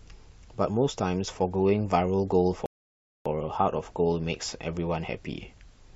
but most times foregoing viral gold for a heart of gold makes everyone happy